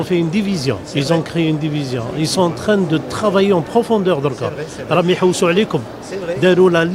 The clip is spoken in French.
fait une division. Ils ont créé une division. Ils sont en train de travailler en profondeur dans le corps. Rami la